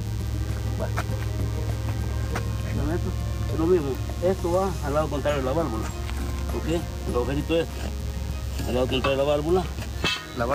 lo mismo. Esto va al lado contrario de la válvula. ¿Ok? El agujerito este. Al lado contrario de la válvula. La